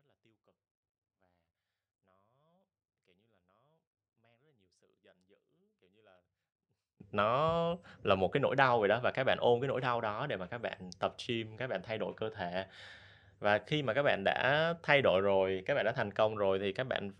là tiêu cực và nó kiểu như là nó mang rất là nhiều sự giận dữ kiểu như là nó là một cái nỗi đau vậy đó và các bạn ôm cái nỗi đau đó để mà các bạn tập gym các bạn thay đổi cơ thể và khi mà các bạn đã thay đổi rồi các bạn đã thành công rồi thì các bạn